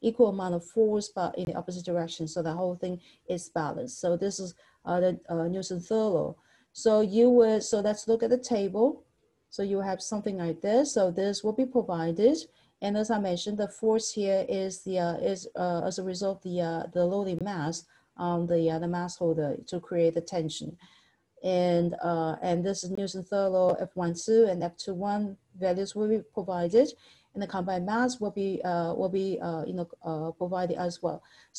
equal amount of force but in the opposite direction. So the whole thing is balanced. So this is uh, the uh, third law. So you would, so let's look at the table. So you have something like this. So this will be provided. And as I mentioned, the force here is the uh, is uh, as a result the uh, the loading mass on the uh, the mass holder to create the tension and uh, and this is third law F12 and F21 values will be provided, and the combined mass will be uh, will be uh, you know uh, provided as well.